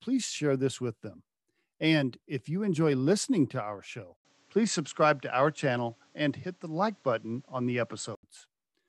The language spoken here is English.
please share this with them. And if you enjoy listening to our show, please subscribe to our channel and hit the like button on the episodes.